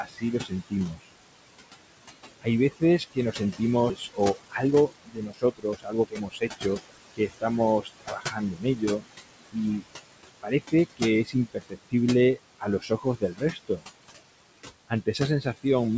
así lo sentimos. Hay veces que nos sentimos o algo de nosotros, algo que hemos hecho, que estamos trabajando en ello y parece que es imperceptible a los ojos del resto. Ante esa sensación